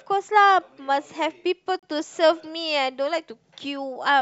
course lah must have people to serve me ah I don't like to queue up